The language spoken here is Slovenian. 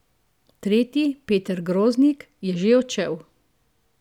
Tretji, Peter Groznik, je že odšel.